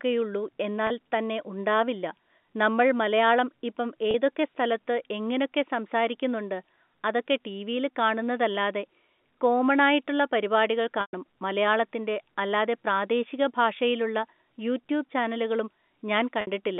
ഉണ്ടാവുകയുള്ളു എന്നാൽ തന്നെ ഉണ്ടാവില്ല നമ്മൾ മലയാളം ഇപ്പം ഏതൊക്കെ സ്ഥലത്ത് എങ്ങനൊക്കെ സംസാരിക്കന്നുണ്ട് അതൊക്കെ ടീവീല് കാണുന്നല്ലാതെ കോമണായിട്ടുള്ള പരിപാടികൾ കാണും മലയാളത്തിൻ്റെ അല്ലാതെ പ്രാദേശികഭാഷയിലുള്ള യുട്യൂബ് ചാനലുകളും ഞാൻ കണ്ടിട്ടില്ല